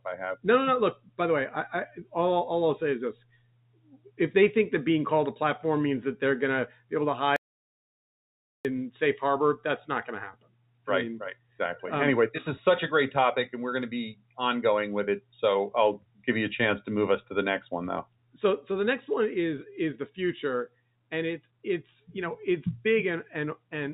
I have. No, no, no. Look, by the way, I, I all, all I'll say is this. If they think that being called a platform means that they're going to be able to hide in safe harbor, that's not going to happen. I right, mean, right, exactly. Um, anyway, this is such a great topic, and we're going to be ongoing with it. So I'll give you a chance to move us to the next one, though. So, so the next one is is the future and it's it's you know it's big and and and